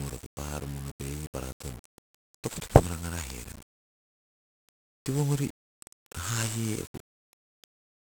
pomoroki, paramonope, paratondu tiwo ngarangara herana, tiwongori haye'ku